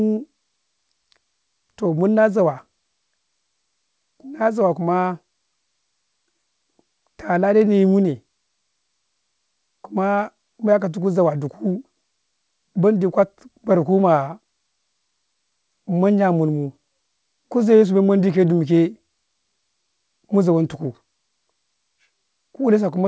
muu, toh munnah zawa, nazawaa kuma ta la, dai nemune, kuma mu'yakataku zuwa a dukuu, bendikwa baraku ma manya mamu imuu kuzayasu menmendike dinike, muzabanttuku, ku'ulasu akumasu,